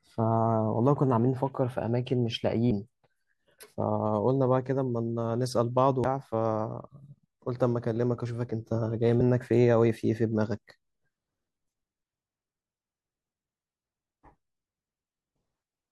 ف والله كنا عاملين نفكر في اماكن مش لاقيين فقلنا بقى كده اما ن- نسال بعض وبتاع فقلت اما اكلمك اشوفك انت جاي منك في ايه او ايه في ايه في دماغك